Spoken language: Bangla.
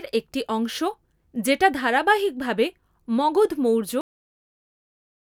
একটি অংশ যেটা ধারাবাহিকভাবে মগধ মৌর্য